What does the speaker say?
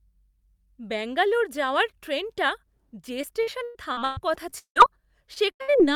ব্যাঙ্গালোর যাওয়ার ট্রেনটা যে স্টেশনে থামার কথা ছিল সেখানে না